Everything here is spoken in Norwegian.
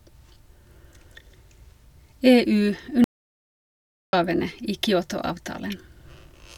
- EU kravene i Kyoto-avtalen.